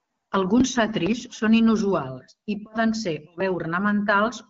Alguns setrills són inusuals, i poden ser o bé ornamentals